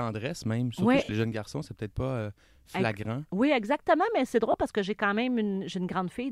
tendresse même, surtout chez les jeunes garçons. C'est peut-être pas euh, oui, exactement, mais c'est drôle parce que j'ai quand même une, grande fille